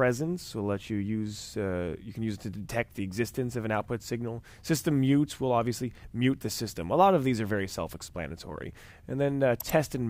presence will let you use, uh, you can use it to detect the existence of an output signal. System mutes will obviously mute the system. A lot of these are very self-explanatory. And then uh, test and